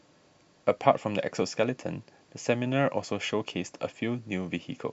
apart from the exoskeleton the seminar also showcased a few new vehicles